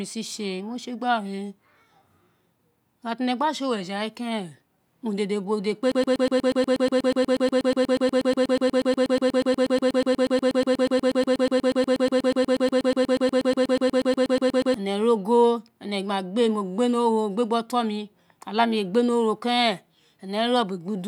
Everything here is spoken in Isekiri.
si se tra ti ene gba se owo eja ge keren ubo dede kpe ene ri oghan, mo gbe ni ori gho, ma gbe gbe oton, olaa mi gbe ni origho keren, ene re obon igbu du,